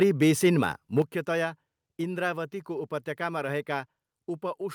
बेसिनमा मुख्यतया इन्द्रावतीको उपत्यकामा रहेका उप